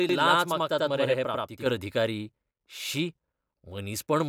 लांच मागतात मरे हे प्राप्तीकर अधिकारी. शी, मनीसपण